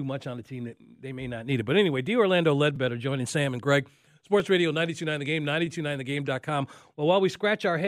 much on the team that they may not need it. But anyway, D. Orlando Ledbetter joining Sam and Greg. Sports Radio 92.9 The Game, 92.9TheGame.com. Well, while we scratch our